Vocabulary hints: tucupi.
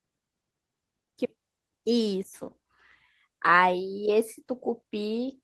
Que- Isso. Aí esse tucupi,